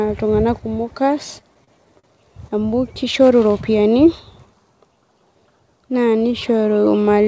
ltunganak kumok aas amu kishoru ropiyani nishoru mali